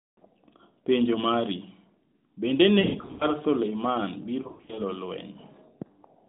Penjo mari: Bende nek mar Soleimani biro kelo lweny?